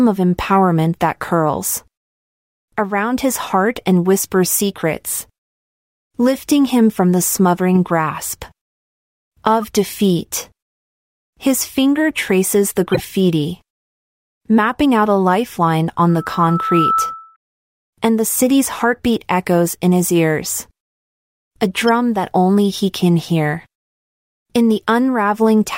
of empowerment that curls around his heart and whispers secrets, lifting him from the smothering grasp of defeat. His finger traces the graffiti, mapping out a lifeline on the concrete. And the city's heartbeat echoes in his ears a drum that only he can hear. In the unraveling